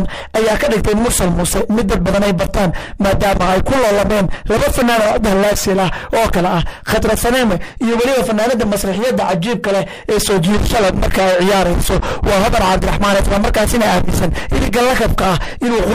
ayaa ka dhigtay mursal muuse mid dad badan ay bartaan maadaama ay ku loolameen laba fanaan oo dahlaasilah oo kale ah khadra saneeme iyo weliba fanaanada masrixiyadda cajiibka leh ee soo jiidashada marka ay ciyaarayso waa hodar cabdiraxmaan islamarkaasina aaminsan iliga lakabka ah inuu